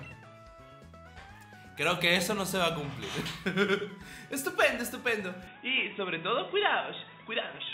Creo que eso no se va a cumplir. estupendo, estupendo. Y sobre todo, cuidaos, cuidaos,